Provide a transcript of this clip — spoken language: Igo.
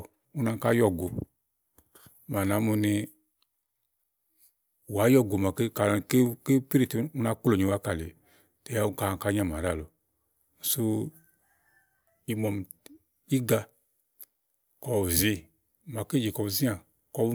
ú nà áŋká yɔ gòo màa à nàá mu ni, wàá yɔ go màaké ka nɔ ni ké wú ké péɖì tè ú nàá kloò nyowɛ ákàlèe. Yá úniká àá áŋká nyàmà ɖáàlɔ. Sú ìí mu ɔmi íga kɔ ù zi màaké jè kɔ bu zĩà kɔ bú